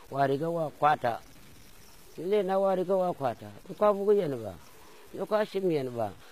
wariga wa kwat, nu lendang ma wa riga wa gwata nuk a mbu yen mba